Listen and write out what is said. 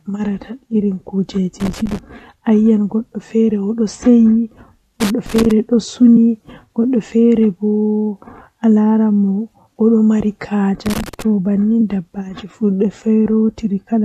huwan